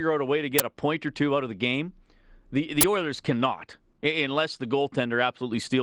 out a way to get a point or two out of the game. The the Oilers cannot unless the goaltender absolutely steals